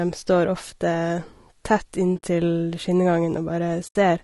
dem står ofte tett inntil skinnegangen og bare ser.